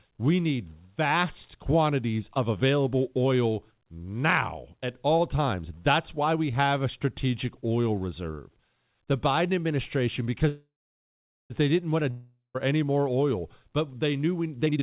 We need vast quantities of available oil now at all times. That's why we have a strategic oil reserve the Biden administration because they didn't want to any more oil, but they knew we, they needed